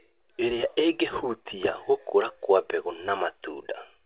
ĩrĩa ĩngĩhutia gũkũra kwa mboga na matunda.